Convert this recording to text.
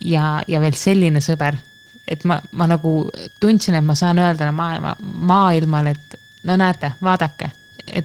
ja, ja veel selline sõber, et ma, ma nagu tundsin, et ma saan öelda maailma, maailmale, et no näete, vaadake et,